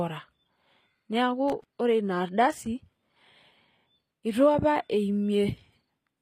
ukora. Neaku ore ina ardasi ietu apa eimie